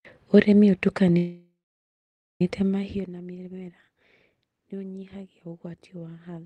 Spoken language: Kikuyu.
ũrĩmi ũtukanĩte mahiũ na mĩmera nĩũnyihagia ũgwati wa